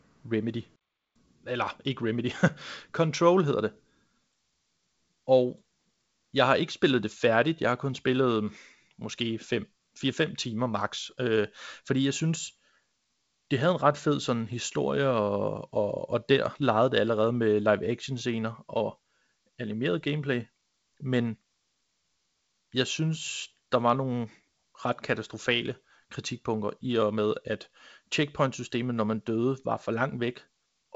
Remedy eller ikke Remedy, Control hedder det. Og jeg har ikke spillet det færdigt, jeg har kun spillet mm, måske 4-5 timer max, øh, fordi jeg synes, det havde en ret fed sådan historie, og, og, og der legede det allerede med live action scener og animeret gameplay, men jeg synes, der var nogle ret katastrofale kritikpunkter i og med, at checkpoint-systemet, når man døde, var for langt væk,